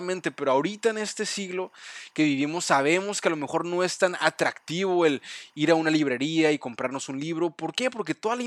pero ahorita en este siglo que vivimos sabemos que a lo mejor no es tan atractivo el ir a una librería y comprarnos un libro. ¿Por qué? Porque toda la